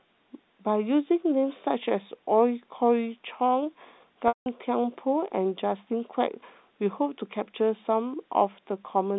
by using names such as Ooi Kok Chuen Gan Thiam Poh and Justin Quek we hope to capture some of the common